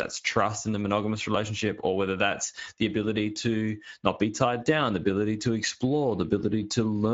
that's trust in the monogamous relationship, or whether that's the ability to not be tied down, the ability to explore, the ability to learn